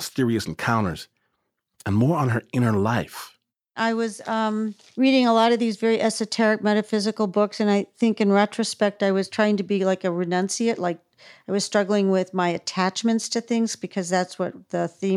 mysterious encounters and more on her inner life. I was um, reading a lot of these very esoteric metaphysical books, and I think in retrospect, I was trying to be like a renunciate. Like I was struggling with my attachments to things because that's what the theme